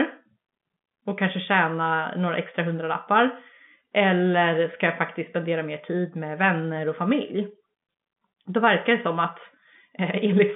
och kanske tjäna några extra hundralappar. Eller ska jag faktiskt spendera mer tid med vänner och familj? Då verkar det som att eh, enligt